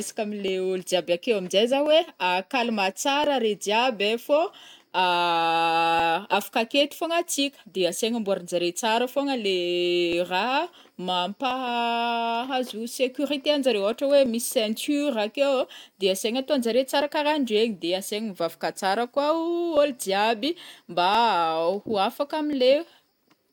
amile ôlo jiaby akeo aminjay za oe calme tsara are jiaby ai fô afaka aketo fôgna atsika de asaigna amboarinjareo tsara fôgna le raha mampa ahazo sécurité anjareo ôhatra oe misy ceinture akeo ô de asaigna ataonjare tsara karandregny de asegny mivavaka tsara koa ho ôlo jiaby mba ho afaka amle